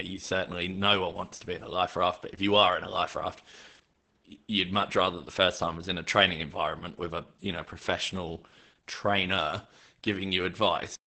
you certainly no one wants to be in a life raft, but if you are in a life raft, you'd much rather the first time was in a training environment with a you know professional trainer giving you advice.